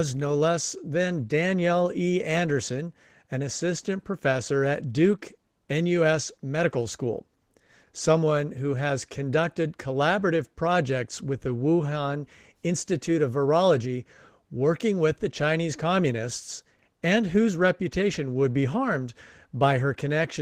no less than Danielle E. Anderson, an assistant professor at Duke NUS Medical School, someone who has conducted collaborative projects with the Wuhan Institute of Virology, working with the Chinese communists and whose reputation would be harmed by her connection